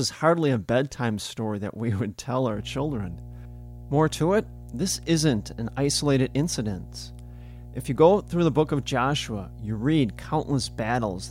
is hardly a bedtime story that we would tell our children. More to it, this isn't an isolated incident. If you go through the book of Joshua, you read countless battles